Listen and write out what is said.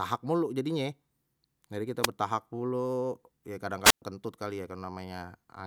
tahak mulu jadinye jadi kita brtahak mulu ye kadang-kadang kentut kali ye, kan namana